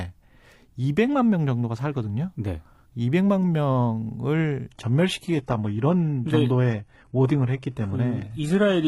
200만 명 정도가 살거든요. 네. 200만 명을 전멸시키겠다 뭐 이런 네. 정도의 워딩을 했기 때문에 그 이스라엘이